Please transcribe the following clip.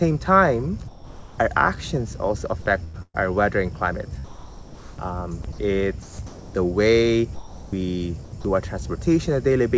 same time, our actions also affect our weather and climate. Um, it's the way we do our transportation on a daily